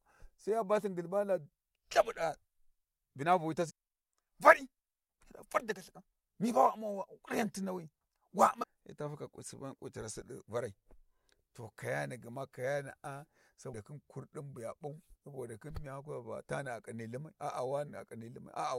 Sai ya ba lthin ghulhuban ya ɗa Lhabuɗa Vinavuwi tasi, vari var daga Lthaƙan mi ba wa u'ma, ƙulyantin nawi, wa u'ma sai ta vara kwi suban kwi tirasi ɗi varai, to kayani gma kayana'a saboda khin miya va tani a ƙhini limai wane a ƙhini Liman sai wa kuʒa va a'a